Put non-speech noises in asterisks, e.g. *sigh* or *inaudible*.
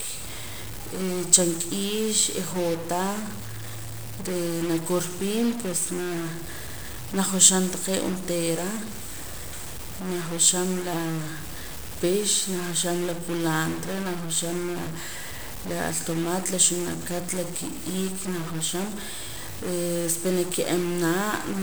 eh chamk'iix ejoota re' nakorpiim pues naa najoxam taqee' onteera najoxam laa pix najoxam la kulaatra najoxam la la altomat la xunakat la ki' iik najoxam *hesitation* después nake'em naa'